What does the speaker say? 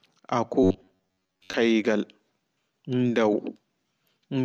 Aku kaigal ndau